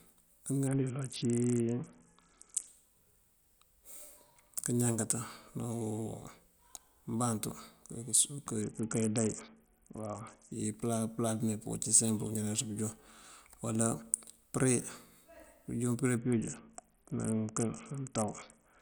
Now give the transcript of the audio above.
amëŋal yul ací káñankatan ná umbantu waw. Ipëla, pëla meepun ací sempël yëlaŋ pëjúŋ. Uwala përe, këjúŋ përe pëyooj ná mënkër ná mëntaw.